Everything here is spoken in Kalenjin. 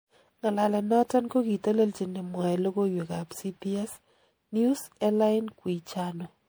Ngalalet noton kokitelelchin nemwoe logoiwek kap CBS News Elaine Quijano.